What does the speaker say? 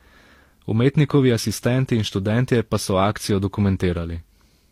Umetnikovi asistenti in študentje pa so akcijo dokumentirali.